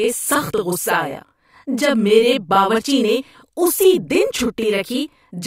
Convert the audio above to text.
سخت غصہ آیا جب میرے باورچی نے اسی دن چھٹی رکھی